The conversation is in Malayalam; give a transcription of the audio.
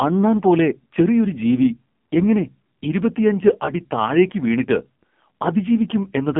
അണ്ണാൻ പോലെ ചെറിയൊരു ജീവി എങ്ങനെ ഇരുപത്തിയഞ്ച് അടി താഴേക്ക് വീണിട്ട് അതിജീവിക്കും എന്നത്